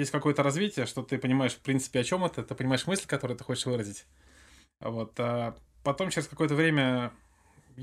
есть какое-то развитие, что ты понимаешь, в принципе, о чем это, ты понимаешь мысль, которую ты хочешь выразить. Вот. А потом через какое-то время